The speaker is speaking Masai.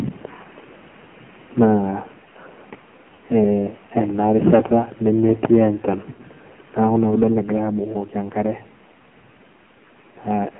naa enarishata nemetii enchan. Neeku ina pidol egirai abukoki enkare.